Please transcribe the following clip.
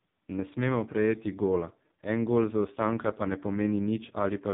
Ne smemo prejeti gola, en gol zaostanka pa ne pomeni nič ali pa